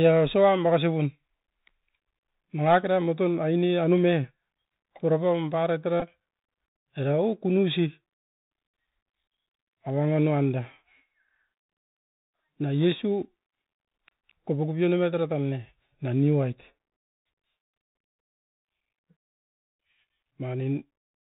asoam bakasibun, nangakera mutun aine anume porapam parait era, era u kunusip awanga nuanda. Na iusu kopokopio niomat era tan ne, na niu ait. Manin